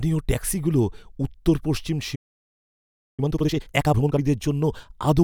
ট্যাক্সিগুলো উত্তর পশ্চিম সীমান্ত প্রদেশে একা ভ্রমণকারীদের জন্য আদৌ